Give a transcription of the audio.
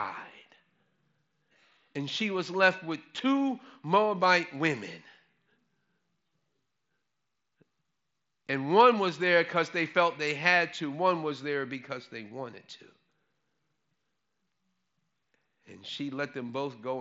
And she was left with two Moabite women And one was there because they felt they had to, one was there because they wanted to. And she let them both go,